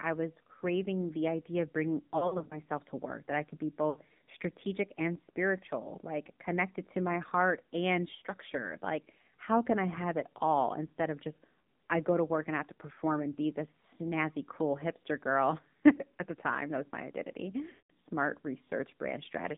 I was craving the idea of bringing all of myself to work, that I could be both strategic and spiritual, like connected to my heart and structure. Like, how can I have it all instead of just I go to work and I have to perform and be this snazzy, cool hipster girl? at the time. That was my identity. Smart research brand strategist,